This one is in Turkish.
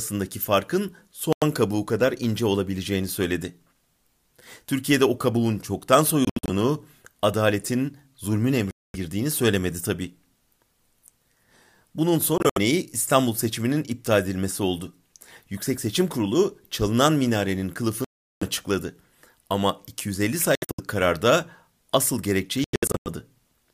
arasındaki farkın soğan kabuğu kadar ince olabileceğini söyledi. Türkiye'de o kabuğun çoktan soyulduğunu, adaletin zulmün emrine girdiğini söylemedi tabi. Bunun son örneği İstanbul seçiminin iptal edilmesi oldu. Yüksek Seçim Kurulu çalınan minarenin kılıfını açıkladı. Ama 250 sayfalık kararda asıl gerekçeyi yazamadı.